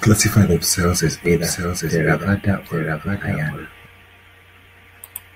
classify themselves as either Theravada or Mahayana.